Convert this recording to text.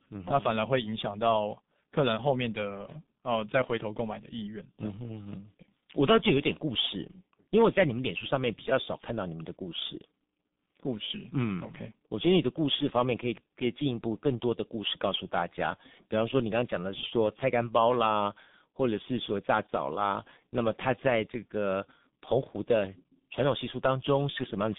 那反而会影响到客人后面的哦，再回头购买的意愿。这样，我倒就有点故事，因为我在你们脸书上面比较少看到你们的故事。故事，嗯，OK，我觉得你的故事方面可以可以进一步更多的故事告诉大家。比方说，你刚刚讲的是说菜干包啦，或者是说炸枣啦，那么它在这个澎湖的传统习俗当中是个什么样的